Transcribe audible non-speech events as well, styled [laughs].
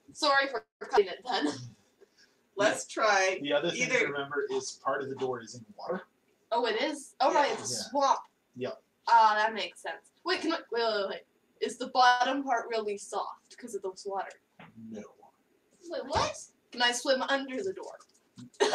Sorry for cutting it then. [laughs] Let's try. The other thing either... to remember is part of the door is in water. Oh, it is. Oh, yeah. right, it's a yeah. swamp. Yep. Ah, uh, that makes sense. Wait, can we, wait, wait, wait. Is the bottom part really soft because of the water? No. Wait, what? Can I swim under the door? Ah,